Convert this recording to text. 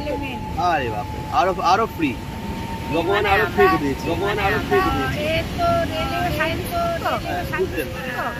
ছেলে মেয়ে আরে বাপ আরো আরো প্রিয় ভগবান মানে আরো ফ্রি দিয়েছে তো রেলওয়ে হ্যাঁ,